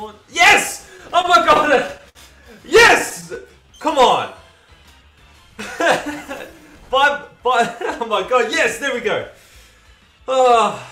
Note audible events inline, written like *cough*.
Yes! Oh my god! Yes! Come on! *laughs* five, five. *laughs* Oh my god, yes, there we go. Oh.